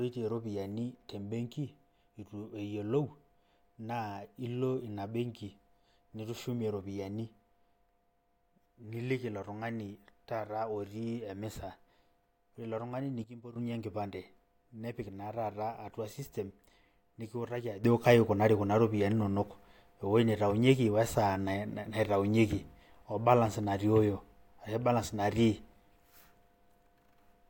iropiyiani eitu eyiolou, naa ilo ina benki nitushumie iropiyiani. niliki ilo tungani taata otii emisa. ore ilo tungani nikimpotunye enkipande, nepik naa taata atua system nikiutaki ajoki kaji ikunari kuna ropiyiani inonok. ewuei neitainyieki we saa naitaunyieki, obalas natiooyo ashu balas natii.